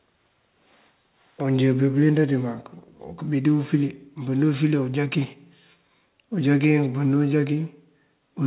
mënjee këleenţa ţí mak, këbí dí ufule. Umpën ţí ufule, unjakin unjakin. Umpën ţí unjakin,